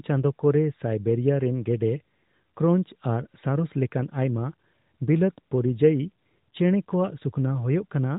ᱪᱟᱸᱫᱳ ᱠᱚᱨᱮ ᱥᱟᱭᱵᱮᱨᱤᱭᱟ ᱨᱮᱱ ᱜᱮᱰᱮ, ᱠᱨᱳᱧᱪ ᱟᱨ ᱥᱟᱨᱚᱥ ᱞᱮᱠᱟᱱ ᱟᱭᱢᱟ ᱵᱤᱞᱟᱹᱛ ᱯᱚᱨᱤᱡᱟᱭᱤ ᱪᱮᱬᱮ ᱠᱚᱣᱟᱜ ᱥᱩᱠᱷᱚᱱᱟ ᱦᱳᱭᱳᱜ ᱠᱟᱱᱟ